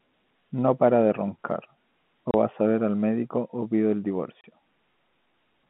No para de roncar: o vas a ver al médico o pido el divorcio.